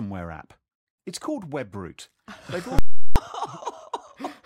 app. It's called Webroot. They've already got.